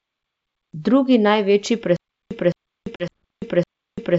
Drugi največji